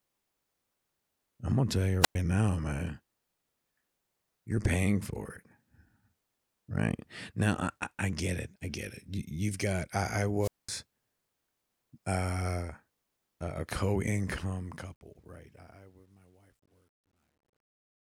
I'm gonna tell you right now, man. You're paying for it. Right. Now, I, I get it. I get it. You, have got, I, I was uh, a co income couple, right? I, I, my wife worked and I worked.